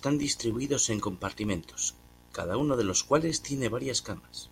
están distribuidos en compartimentos, cada uno de los cuales tiene varias camas.